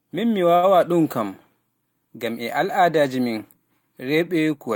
Miin mi waawaa ɗum kam e al'aadaaji reeɓe